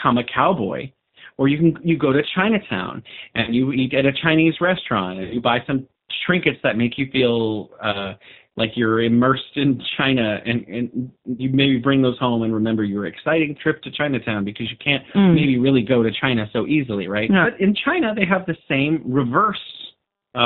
a cowboy or you can you go to Chinatown and you eat at a Chinese restaurant and buy some trinkets that make you feel uh, like you're immersed in China and, and you maybe bring those home and remember your exciting trip to Chinatown because you can't mm. maybe really go to China so easily, right? Yeah. But in China they have the same reverse